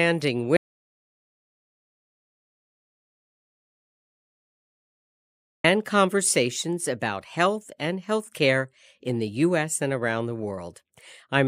and conversations about health and healthcare in the U.S. and around the world. I'm